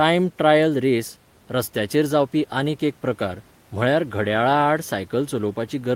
Time trial race, रस्त्याचेर जावपी आनीक एक प्रकार, म्हळ्यार घड्याळा आड सायकल चलोवपाची